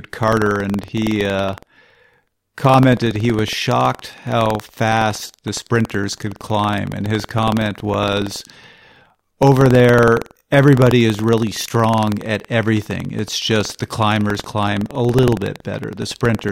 Carter, and he uh, commented he was shocked how fast the sprinters could climb. And his comment was over there, everybody is really strong at everything. It's just the climbers climb a little bit better, the sprinters